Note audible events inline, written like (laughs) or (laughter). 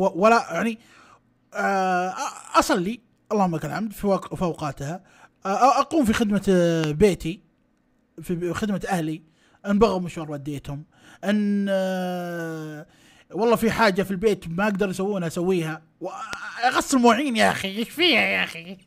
ولا يعني آه، اصلي اللهم لك الحمد في اوقاتها آه، اقوم في خدمه آه، بيتي في خدمه اهلي ان بغوا مشوار وديتهم ان والله في حاجه في البيت ما اقدر يسوونها اسويها اغسل مواعين يا اخي ايش فيها يا اخي (laughs)